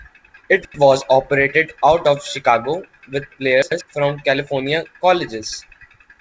It was operated out of Chicago with players from California colleges.